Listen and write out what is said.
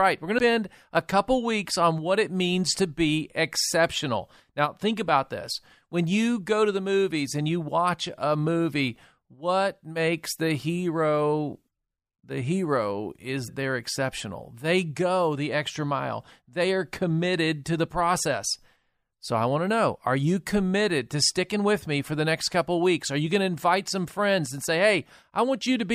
right. We're going spend a couple weeks on what it means to be exceptional. Now, think about this. When you go to the movies and you watch a movie, what makes the hero the hero is that they're exceptional. They go the extra mile. They are committed to the process. So I want to know, are you committed to sticking with me for the next couple weeks? Are you going to invite some friends and say, "Hey, I want you to be